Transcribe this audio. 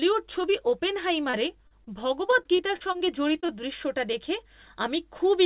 Hollywood ছবি "ওপেনহাইমার"এ ভগবদ্গীতার সঙ্গে জড়িত দৃশ্যটা দেখে আমি খুবই